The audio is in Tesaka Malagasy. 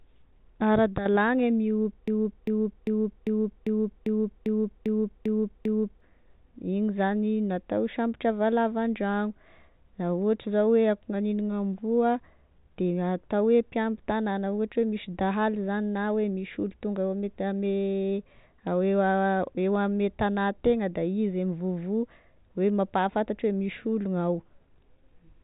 Ara-dala gne miompy igny zany natao hisambotry valavo an-dragno, da ohatry zao hoe gn'aniny gn'amboa de gn'atao hoe mpiambi-tagnana ohatry hoe misy dahalo zany na hoe nisy olo tonga ame ao eo ame tagnategna da izy e mivovoa hoe mampahafantatry hoe misy olo ao.